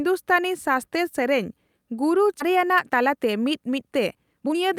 ᱦᱤᱱᱫᱩᱥᱛᱷᱟᱱᱤ ᱥᱟᱥᱛᱮᱨ ᱥᱮᱨᱮᱧ ᱜᱩᱨᱩᱼᱪᱮᱞᱟ ᱢᱟᱨᱮᱭᱟᱱᱟᱜ ᱛᱟᱞᱟᱛᱮ ᱢᱤᱫ ᱢᱤᱫᱛᱮ ᱵᱩᱱᱭᱟᱹᱫ